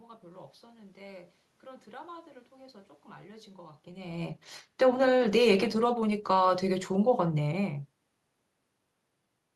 별로 없었는데 그런 드라마들을 통해서 조금 알려진 것 같긴 해. 근데 오늘 네 얘기 들어보니까 되게 좋은 것 같네.